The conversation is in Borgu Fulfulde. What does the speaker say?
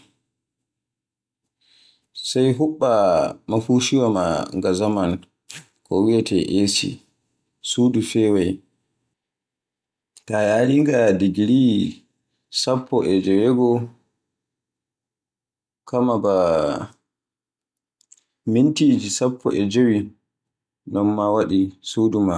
to a huɓɓi mafushiwaa ma nga zaman ko wi'ete AC, suudu fewai, ta yaari nga degree sappo e jewegoo, kama ba mintiji sappo e jew, non waɗi suudu